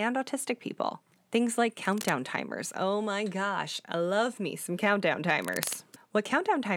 and autistic people. Things like countdown timers. Oh my gosh, I love me some countdown timers. What countdown